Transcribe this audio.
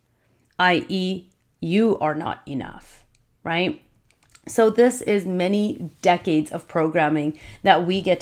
i.e., you are not enough, right? So, this is many decades of programming that we get